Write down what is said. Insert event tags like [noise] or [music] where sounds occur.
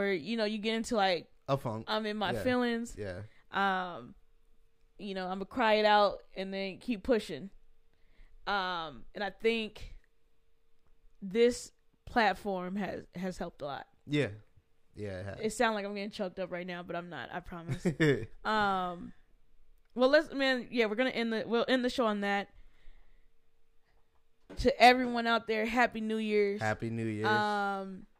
where you know you get into like a funk. I'm in my yeah. feelings. Yeah. Um, you know I'm gonna cry it out and then keep pushing um, and I think this platform has has helped a lot. Yeah, yeah. It, it sounds like I'm getting choked up right now, but I'm not. I promise. [laughs] um, well, let's man. Yeah, we're gonna end the we'll end the show on that. To everyone out there, Happy New Year's. Happy New Year! Um,